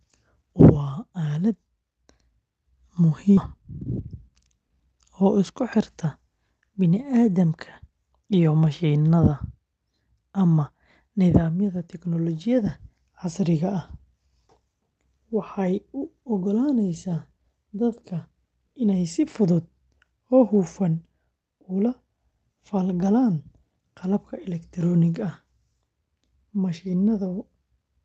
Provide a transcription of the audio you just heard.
Waa aalad muhiim ah oo isku xirta bini’aadamka iyo mashiinnada ama nidaamyada tignoolajiyada casriga ah, waxay u oggolaanaysaa dadka inay si fudud oo hufan ula falgalaan qalabka elektarooniga ah, mashiinnada